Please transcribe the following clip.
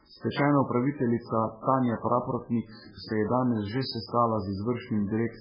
Stečajna upraviteljica Tanja Praprotnik se je danes že sestala z izvršnim